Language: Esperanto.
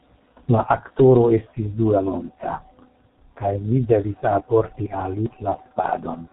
La aktoro estis duelonta, kaj mi devis alporti al li la spadon.